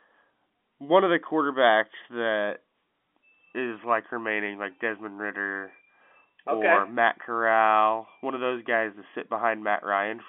one of the quarterbacks that is like remaining, like Desmond Ridder okay. or Matt Corral, one of those guys to sit behind Matt Ryan